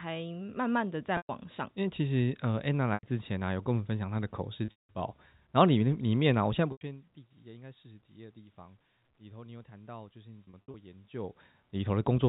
还慢慢的在网上。因为其实呃，Anna 来之前呢，有跟我们分享她的口试简报，然后里面里面呢，我现在不确定第几页，应该四十几页的地方，里头你有谈到就是你怎么做研究，里头的工作